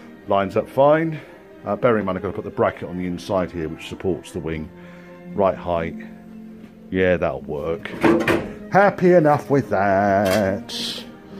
lines up fine. Uh, bearing in mind, I've got to put the bracket on the inside here, which supports the wing, right height. Yeah, that'll work. Happy enough with that. Let's